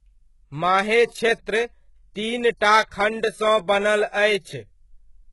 माहे क्षेत्र तीन टा खण्डसँ बनल अछि।